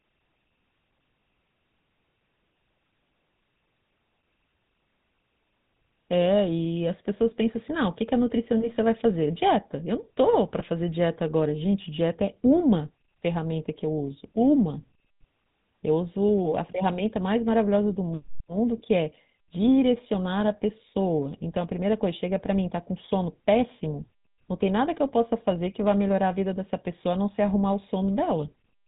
É, e as pessoas pensam assim, não, o que que a nutricionista vai fazer? Dieta. Eu não tô para fazer dieta agora, gente. Dieta é uma ferramenta que eu uso, uma. Eu uso a ferramenta mais maravilhosa do mu- mundo, que é direcionar a pessoa. Então, a primeira coisa, chega para mim, tá com sono péssimo, não tem nada que eu possa fazer que vá melhorar a vida dessa pessoa, a não ser arrumar o sono dela.